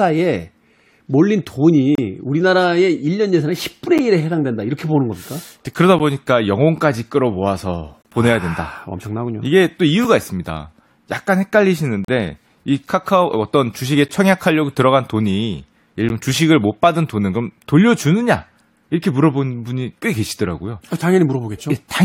회사에 몰린 돈이 우리나라의 1년 예산의 10분의 1에 해당된다. 이렇게 보는 겁니까? 그러다 보니까 영혼까지 끌어모아서 보내야 아, 된다. 아, 엄청나군요. 이게 또 이유가 있습니다. 약간 헷갈리시는데 이 카카오 어떤 주식에 청약하려고 들어간 돈이 예를 들면 주식을 못 받은 돈은 그럼 돌려주느냐? 이렇게 물어본 분이 꽤 계시더라고요. 아, 당연히 물어보겠죠. 예,